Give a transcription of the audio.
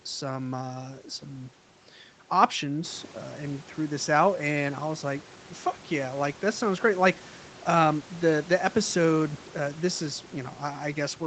some uh, some options uh, and threw this out and i was like fuck yeah like that sounds great like um the the episode uh, this is you know I, I guess we're